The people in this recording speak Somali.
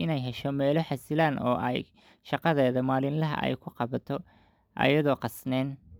inay hesho meelo xasiloon oo ay shaqadeeda maalinlaha ah ku qabato iyadoon qasnayn.